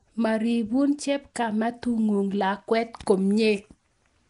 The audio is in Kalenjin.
Moribun chepkamatu'nguk lakwet komie